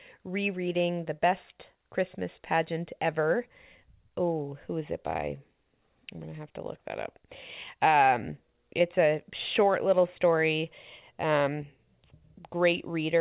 rereading The Best Christmas Pageant Ever. Oh, who is it by? I'm going to have to look that up. Um, it's a short little story. Um, great reader